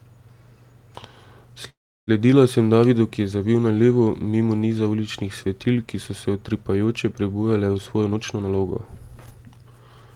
Sledila sem Davidu, ki je zavil na levo, mimo niza uličnih svetilk, ki so se utripajoče prebujale v svojo nočno nalogo.